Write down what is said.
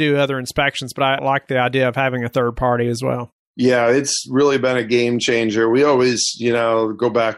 do other inspections, but I like the idea of having a third party as well. Yeah, it's really been a game changer. We always, you know, go back